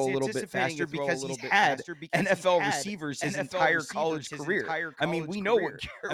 anticipating a throw a little bit faster because he's had NFL receivers his entire college career. I